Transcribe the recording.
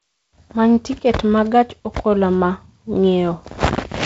Many tiket ma gach okoloma ng�iewo